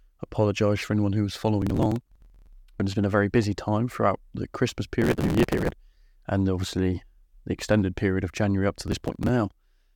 apologise for anyone who was following along. But it's been a very busy time throughout the Christmas period, the New Year period, and obviously the extended period of January up to this point now.